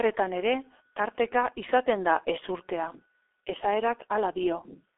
Sagarretan ere tarteka izaten da ezurtea, esaerak hala dio.